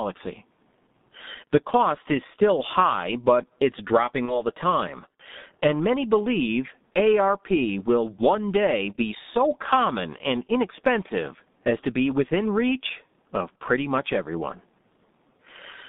galaxy. The cost is still high, but it's dropping the time. And many believe ARP will one day be so common and inexpensive as to be within reach of pretty much everyone.